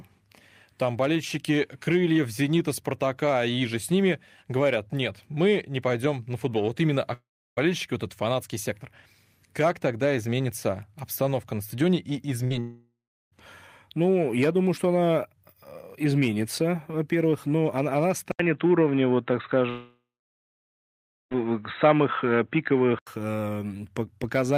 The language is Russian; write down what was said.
Там болельщики Крыльев, Зенита, Спартака а и же с ними говорят, нет, мы не пойдем на футбол. Вот именно болельщики, вот этот фанатский сектор. Как тогда изменится обстановка на стадионе и изменится Ну, я думаю, что она Э, изменится, во-первых, но она, она станет уровня, вот так скажем, в самых э, пиковых показаний,